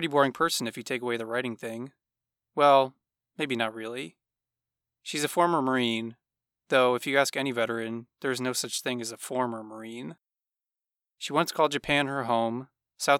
boring person if you take away the writing thing. Well, maybe not really. She's a former Marine, though if you ask any veteran, there is no such thing as a former Marine. She once called Japan her home, South